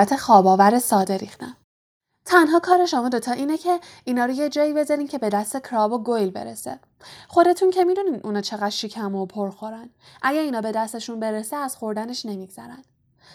خواباور ساده ریختم. تنها کار شما دوتا اینه که اینا رو یه جایی بذارین که به دست کراب و گویل برسه. خودتون که میدونین اونا چقدر شیکم و پرخورن. اگه اینا به دستشون برسه از خوردنش نمیگذرن.